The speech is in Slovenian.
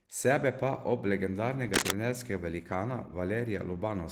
Sebe pa ob legendarnega trenerskega velikana Valerija Lobanovskega.